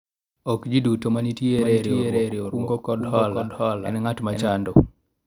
ok jii duto manitiere e riwruog kungo kod hola en ng'at mochando